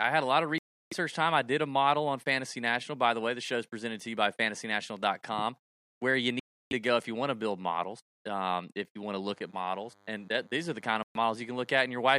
I had a lot of research time. I did a model on Fantasy National. By the way, the show is presented to you by fantasynational.com, where you need to go if you want to build models, um, if you want to look at models. And that, these are the kind of models you can look at, and your wife